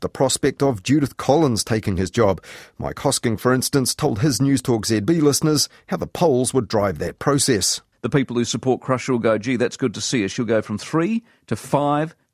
the prospect of Judith Collins taking his job. Mike Hosking, for instance, told his News Talk ZB listeners how the polls would drive that process. The people who support Crush will go, gee, that's good to see her. She'll go from three to five